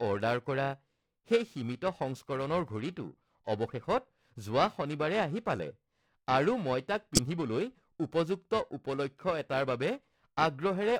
order কৰা সেই সীমিত সংস্কৰণৰ ঘড়ীটো অৱশেষত যোৱা শনিবাৰে আহি পালে আৰু মই তাক পিন্ধিবলৈ উপযুক্ত উপলক্ষ এটাৰ বাবে আগ্ৰহেৰে